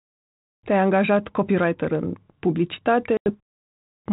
te-ai angajat copywriter în publicitate,